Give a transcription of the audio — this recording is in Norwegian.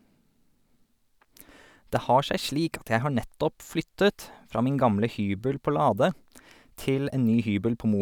Det har seg slik at jeg har nettopp flyttet, fra min gamle hybel på Lade til en ny hybel på